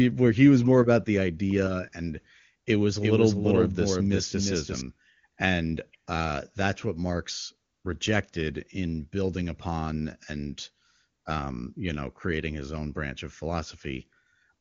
where he was more about the idea, and it was a little more of this mysticism, and uh, that's what Marx rejected in building upon and um, you know creating his own branch of philosophy,